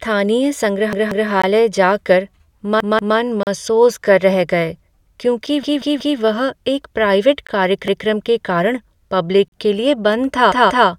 स्थानीय संग्रहालय जाकर मन मसोस कर रह गए क्योंकि वह एक प्राइवेट कार्यक्रम के कारण पब्लिक के लिए बंद था।